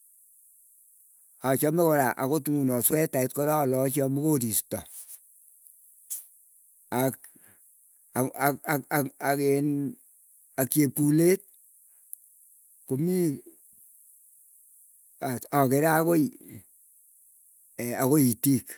Achame kora akot ingunoo swetait kora alachi amuu koristo ak akin ak chekule komii as akere akoin akouitik